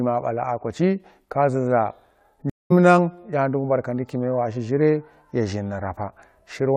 ma bala a kuci ka zuza jimna kya nduk barkandi kume wa zu zhire ye zhin nu rafa shir wa